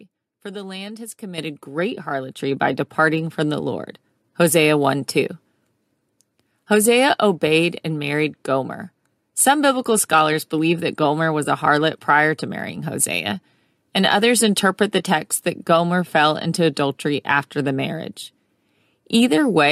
for the land has committed great harlotry by departing from the Lord. Hosea 1 2. Hosea obeyed and married Gomer. Some biblical scholars believe that Gomer was a harlot prior to marrying Hosea, and others interpret the text that Gomer fell into adultery after the marriage. Either way,